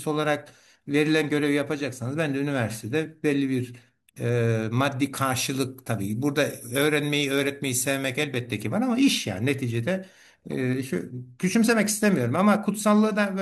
olarak verilen görevi yapacaksanız ben de üniversitede belli bir e, maddi karşılık tabii. Burada öğrenmeyi, öğretmeyi sevmek elbette ki var ama iş yani neticede e, şu, küçümsemek istemiyorum ama kutsallığı da